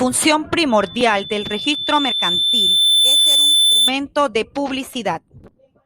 función primordial del registro mercantil es ser un instrumento de publicidad.